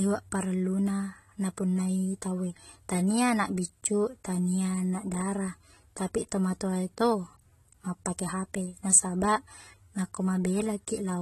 liweq parelluna napunnai tauwe. Tania anak biccu, tania anak dara, tapi to matoa e to mappake HP. Nasabaq nako mabelaki